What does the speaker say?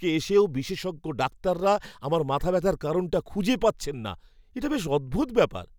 এসেও বিশেষজ্ঞ ডাক্তাররা আমার মাথাব্যথাটার কারণ খুঁজে পাচ্ছেন না, এটা বেশ অদ্ভুত ব্যাপার!